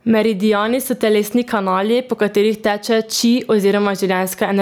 Meridiani so telesni kanali, po katerih teče či oziroma življenjska